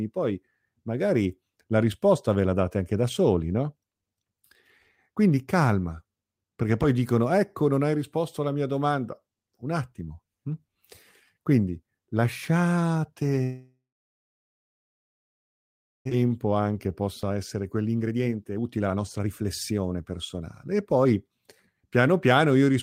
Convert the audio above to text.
poi magari la risposta ve la date anche da soli, no? Quindi calma, perché poi dicono, ecco, non hai risposto alla mia domanda. Un attimo. Hm? Quindi lasciate tempo anche possa essere quell'ingrediente utile alla nostra riflessione personale. E poi, piano piano, io